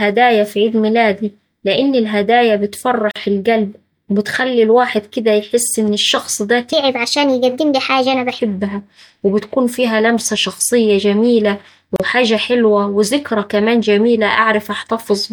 الهدايا في عيد ميلادي لإن الهدايا بتفرح القلب وبتخلي الواحد كدا يحس إن الشخص دا تعب عشان يقدملي حاجة أنا بحبها وبتكون فيها لمسة شخصية جميلة وحاجة حلوة وذكرى كمان جميلة أعرف أحتفظ